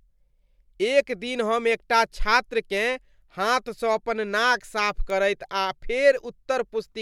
एक दिन हम एकटा छात्रकेँ हाथसँ अपन नाक साफ करैत आ फेर उत्तर पुस्तिका